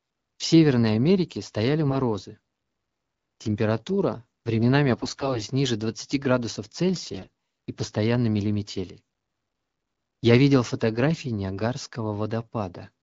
в Северной Америке стояли морозы. Температура временами опускалась ниже 20 градусов Цельсия – и постоянно мели метели. Я видел фотографии Ниагарского водопада.